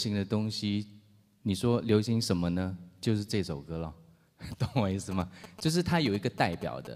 行的东西。你说流行什么呢？就是这首歌了，懂我意思吗？就是它有一个代表的，